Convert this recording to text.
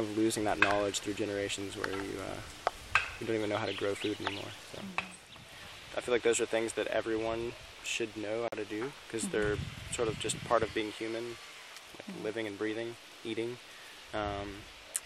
of losing that knowledge through generations where you, uh, you don't even know how to grow food anymore. So. Mm-hmm. I feel like those are things that everyone should know how to do because they're sort of just part of being human, like mm. living and breathing, eating. Um,